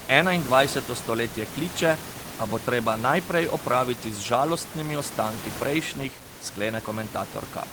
Enaindvajseto stoletje kliče, a bo treba najprej opraviti z žalostnimi ostanki prejšnjih, sklene komentatorka.